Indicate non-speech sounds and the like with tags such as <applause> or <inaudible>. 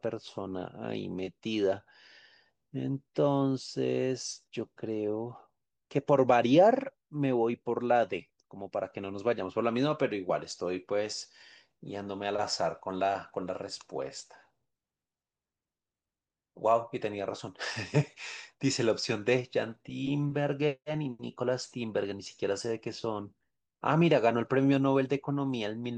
persona ahí metida. Entonces, yo creo que por variar me voy por la D, como para que no nos vayamos por la misma, pero igual estoy pues guiándome al azar con la, con la respuesta. Wow, y tenía razón. <laughs> Dice la opción D, Jan Timbergen y Nicolás Timbergen, ni siquiera sé de qué son. Ah, mira, ganó el Premio Nobel de Economía en